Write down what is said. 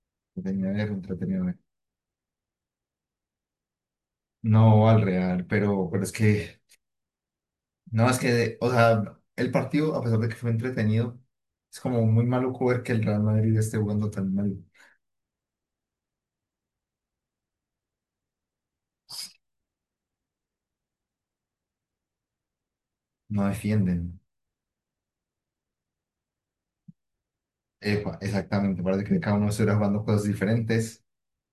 entretenido de ver, entretenido de ver. No al Real, pero, pero es que, no, es que, o sea, el partido, a pesar de que fue entretenido, es como muy maluco ver que el Real Madrid esté jugando tan mal. No defienden. Epa, exactamente, parece que cada uno estuviera jugando cosas diferentes